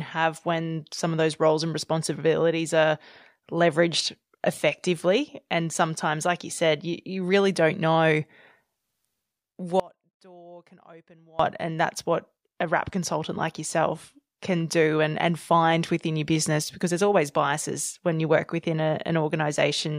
have when some of those roles and responsibilities are leveraged effectively. And sometimes, like you said, you, you really don't know what what, and that's what a RAP consultant like yourself can do and, and find within your business because there's always biases when you work within a, an organization